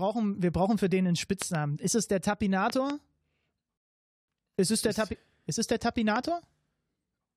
brauchen, wir brauchen für den einen Spitznamen. Ist es der Tapinator? Es ist, der, Tapi es ist der Tapinator?